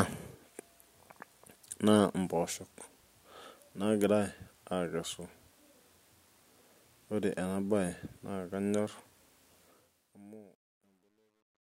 naa imboosho nagirai aakesu. Ore ena baye naakanyor amu emboloto duake